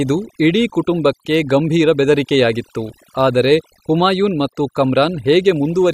ಇದು ಇಡೀ ಕುಟುಂಬಕ್ಕೆ ಗಂಭೀರ ಬೆದರಿಕೆಯಾಗಿತ್ತು, ಆದರೆ ಹುಮಾಯೂನ್ ಮತ್ತು ಕಮ್ರಾನ್ ಹೇಗೆ